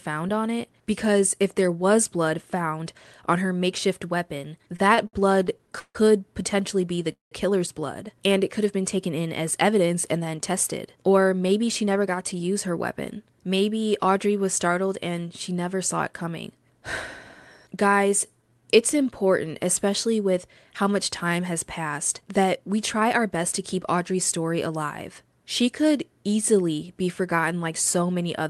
found on it? because if there was blood found on her makeshift weapon, that blood could potentially be the killer's blood, and it could have been taken in as evidence and then tested. Or maybe she never got to use her weapon. Maybe Audrey was startled and she never saw it coming. Guys, it's important, especially with how much time has passed, that we try our best to keep Audrey's story alive. She could easily be forgotten like so many